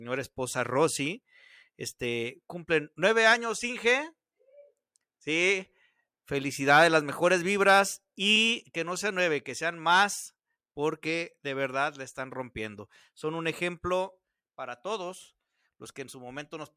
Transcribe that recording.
señora esposa Rosy. Este, cumplen nueve años, Inge. Sí, felicidades, las mejores vibras y que no sean nueve, que sean más, porque de verdad le están rompiendo. Son un ejemplo para todos los que en su momento nos